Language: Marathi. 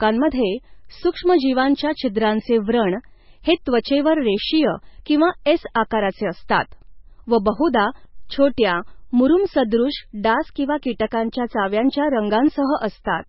लोकांमध्ये, सूक्ष्मजीवांच्या छिद्रांचे व्रण हे त्वचेवर रेषीय किंवा एस आकाराचे असतात व बहुधा छोट्या, मुरुमसदृश डास किंवा कीटकांच्या चाव्यांच्या रंगांसह असतात.